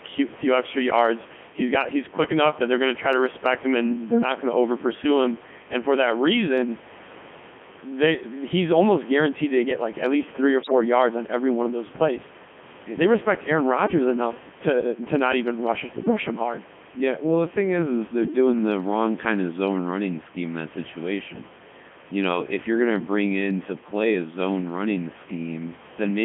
cute few extra yards. He's got he's quick enough that they're going to try to respect him and they're not going to over pursue him. And for that reason, they he's almost guaranteed to get like at least three or four yards on every one of those plays. They respect Aaron Rodgers enough to to not even rush rush him hard. Yeah, well, the thing is, is they're doing the wrong kind of zone running scheme in that situation you know, if you're going to bring in to play a zone running scheme, then